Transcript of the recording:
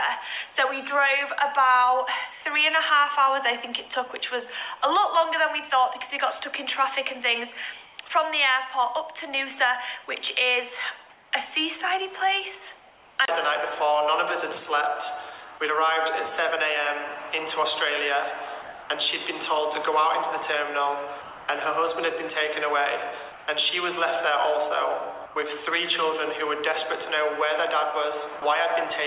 So we drove about three and a half hours, I think it took, which was a lot longer than we thought because we got stuck in traffic and things from the airport up to Noosa, which is a seasidey place. The night before, none of us had slept. We'd arrived at 7 a.m. into Australia, and she'd been told to go out into the terminal, and her husband had been taken away, and she was left there also with three children who were desperate to know where their dad was, why I'd been